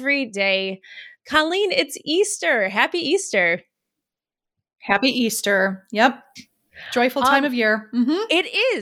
every day. Colleen, it's Easter. Happy Easter. Happy Easter. Yep. Joyful time um, of year. Mm-hmm. It